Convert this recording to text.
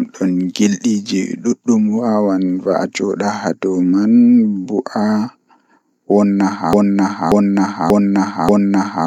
fi fiildeeji. Ko tokki ɓe ɗum neɗɗa ko feere fotaade e leyƴi, wi'aajo suufu e ɓe njama. So kayitugal ɗum njahi